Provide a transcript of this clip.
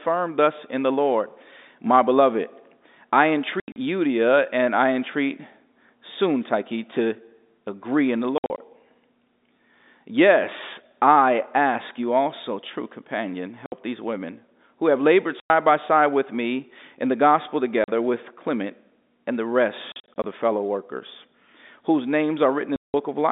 firm thus in the Lord, my beloved. I entreat Euodia and I entreat Syntyche to agree in the Lord. Yes, I ask you also, true companion, help these women who have labored side by side with me in the gospel together with Clement and the rest of the fellow workers whose names are written in book of